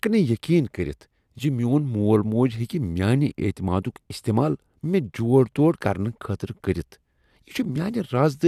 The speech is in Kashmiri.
نہٕ یقین کٔرتھ زِ میون مول موج ہیکِہ میانِہ اعتمادک استعمال مےٚ جوڑ توڑ کرنہٕ خٲطرٕ کٔرتھ۔ یہ چھ میانہ راز